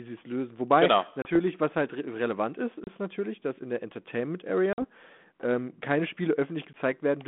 sie es lösen. Wobei, genau. natürlich, was halt re relevant ist, ist natürlich, dass in der Entertainment Area ähm, keine Spiele öffentlich gezeigt werden